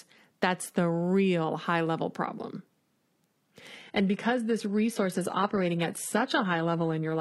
that's the real high level problem. And because this resource is operating at such a high level in your